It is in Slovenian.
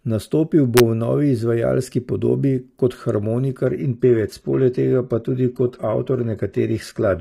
Nastopil bo v novi izvajalski podobi, kot harmonikar in pevec, poleg tega pa tudi kot avtor nekaterih skladb.